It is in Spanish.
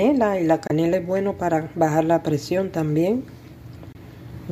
canela y la canela es bueno para bajar la presión también